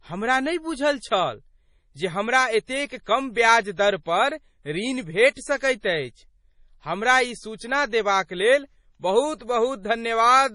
हमरा नहि बूझल छल जे हमरा एतेक कम ब्याज दर पर ऋण भेटि सकैत अछि। हमरा ई सूचना देबाक लेल बहुत बहुत धन्यवाद